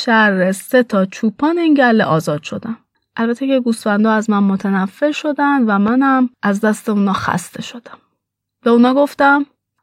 شر سه تا چوپان این گله آزاد شدم. البته که گوسفندا از من متنفر شدن و منم از دست اونا خسته شدم. به اونا گفتم